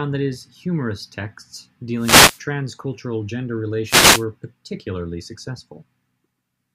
that his humorous texts dealing with trans-cultural gender relations were particularly successful.